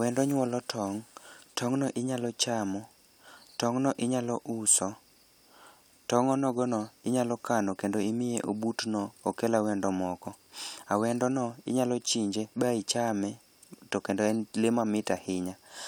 Awendo nyuolo tong', tong'no inyalo chamo, tong'no inyalo uso, tong' onogono inyalo kano kendo imiye obutno okel awendo moko. A wendono inyalo chinje ba ichame to kendo en lee mamit ahinya,